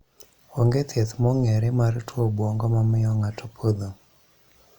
Onge thiedh mong'ere mar tuo obwongo mamiyo ng'ato podho